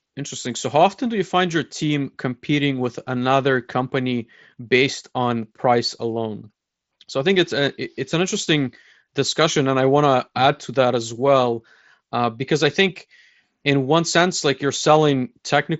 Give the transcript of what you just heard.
interesting. So, how often do you find your team competing with another company based on price alone? So, I think it's a, it's an interesting discussion, and I want to add to that as well, uh, because I think in one sense, like you're selling technical